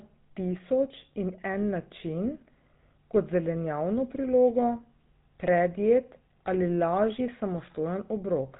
tisoč in en način, kot zelenjavno prilogo, predjed ali lažji samostojen obrok.